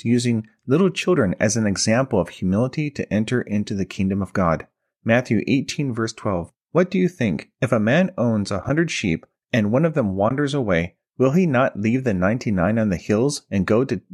using little children as an example of humility to enter into the kingdom of God. Matthew 18 verse 12. What do you think if a man owns a hundred sheep and one of them wanders away? Will he not leave the 99 on the hills and go to